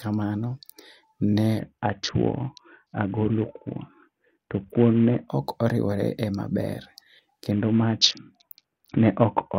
kamano ne achwe agolo kuon. To kuon ne ok oriwore maber kendo mach ne ok